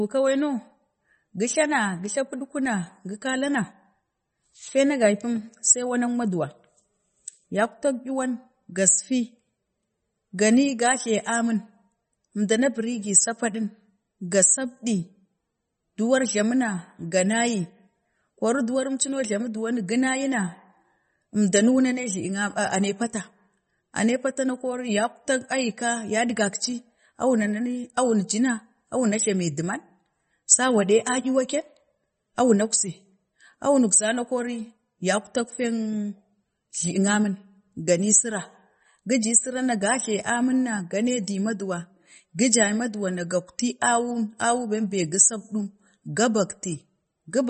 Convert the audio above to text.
kawai no sijtana gijtana puɗkuna gu kala na fe na gai pum, sai wanak maduwa, yaktan chuwam gasfi gani ga jtai amin, əmda na birigi sapaɗin ga sabdi, duwar jlami na ga nayi, kori doworim cuno jlamu za ginayi na, əmdanuwun are jlabik, aa ane patam ane pata ne kori yaktak aka yadgakci auna ni aun ji na awun jlami dumum, sau waɗi achuwaken a wunak zai, a wunuk za na, kori yaktak fen, jla yik amin, gani sira giji sira ni gapla amin na gane du maduwa ja maduwa gakti awun, awun bembe gu sabiɗu ga bakti gu